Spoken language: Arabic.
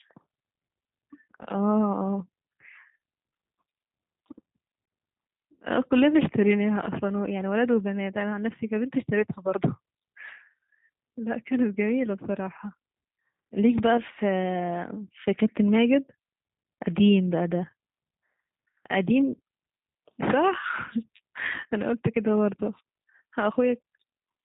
اه آه، كلنا اشتريناها اصلا و- يعني ولد وبنات انا عن نفسي كبنت اشتريتها برضه لا كانت جميلة بصراحة ليك بقى في في كابتن ماجد قديم بقى ده قديم صح انا قلت كده برضه اخويا